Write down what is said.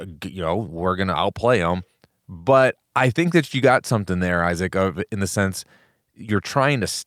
you know, we're going to outplay them. But I think that you got something there, Isaac, of, in the sense – you're trying to